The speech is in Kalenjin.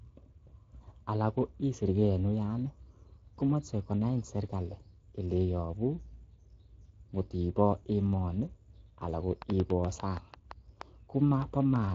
anan isirge en uyan komoche konain serkalit ole iyobu, kot ibo emoni anan ibo sang. Kobo maana